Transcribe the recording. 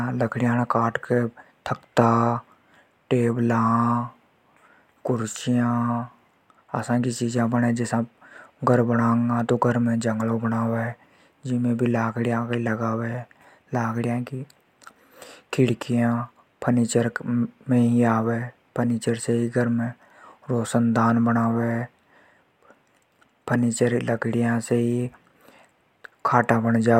घर बणावा तो वु में खिड़कियां भी फर्नीचर की लगावा। फर्नीचर की लकड़ियां से ही खाटा बण